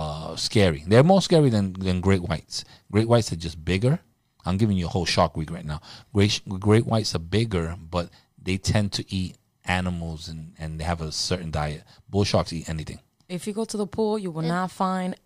uh, scary. They're more scary than, than great whites. Great whites are just bigger. I'm giving you a whole shark week right now. Great, great whites are bigger, but they tend to eat animals and, and they have a certain diet. Bull sharks eat anything. If you go to the pool, you will not find